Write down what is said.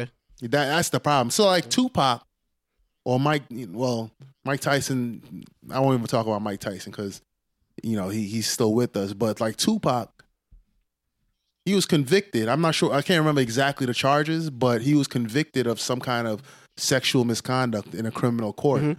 that, that's the problem so like tupac or Mike. Well, Mike Tyson. I won't even talk about Mike Tyson because you know he he's still with us. But like Tupac, he was convicted. I'm not sure. I can't remember exactly the charges, but he was convicted of some kind of sexual misconduct in a criminal court. Mm-hmm.